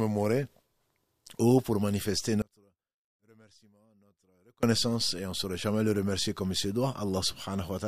commémorer ou pour manifester reconnaissance, et on ne saurait jamais le remercier comme il se doit, Allah subhanahu wa ta'ala,